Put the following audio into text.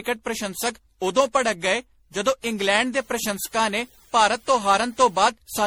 cricket ਪ੍ਰਸ਼ੰਸਕ ਉਦੋਂ ਭੜਕ ਗਏ ਜਦੋਂ ਇੰਗਲੈਂਡ ਦੇ ਪ੍ਰਸ਼ੰਸਕਾਂ ਨੇ ਭਾਰਤ ਤੋਂ ਹਾਰਨ ਤੋਂ ਬਾਅਦ